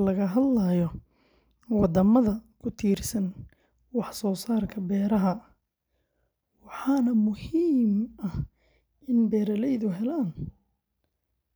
laga hadlayo waddamada ku tiirsan wax-soosaarka beeraha sida Soomaaliya, waxaana muhiim ah in beeraleydu helaan